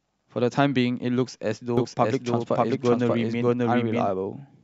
for the time being it looks as though public transport is going to remain unreliable